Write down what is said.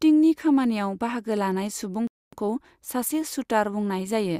शूटिंनि खामानियाव बाहागो लानाय सुबुंखौ सासे शूटार बुंनाय जायो।